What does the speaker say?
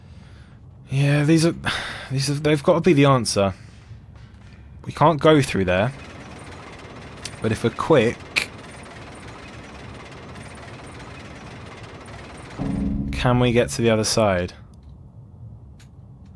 Yeah, these are... these are, They've got to be the answer. We can't go through there. But if we're quick... Can we get to the other side?